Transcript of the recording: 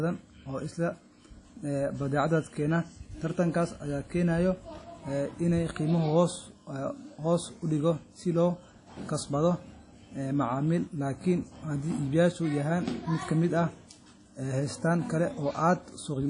badan oo isla badeecad keena, tartankaas ayaa keena in qiimaha hoos loo dhigo si loo kasbado macaamiil. Laakiin haddii iibiyuhu yahay mid gaar ah ama haysta wax kale oo aan